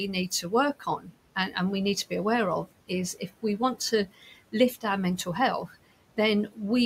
need to work on and, and, we need to be aware of is if we want to lift our mental health, then we